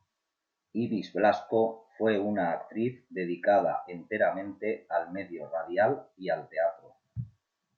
Ibis Blasco fue una actriz dedicada enteramente al medio radial y al teatro.